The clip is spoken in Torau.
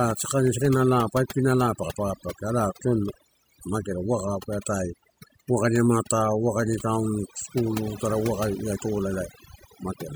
sakanna ala five kina paka papagia ala tioni mageala uwaka na ataela uwakani amata uwakani town, uwakani school, tara ia tolelai ela mageala.